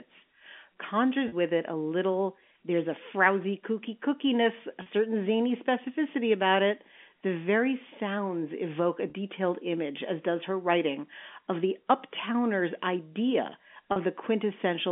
conjures with it a little there's a frowsy kooky kookiness, a certain zany specificity about it. The very sounds evoke a detailed image, as does her writing, of the uptowner's idea of the quintessential